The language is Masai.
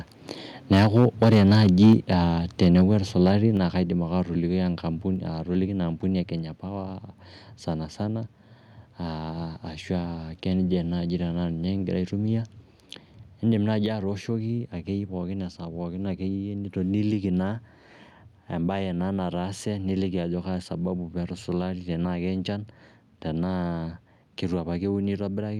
Neeku ore enaaji teneeku etusulaari nakaidim ake atoliki enkampuni e Kenya Power sana sana ashu aa Kengen naaji tenaa ninye kigira aitumia. Indim naai atooshoki ake pookin esaa pookin akeyie, niliki naa embae naa nataase, niliki ajo kaa sababu pee etusulaari enaaki enchan, tenaa ketu opa euni aitobiraki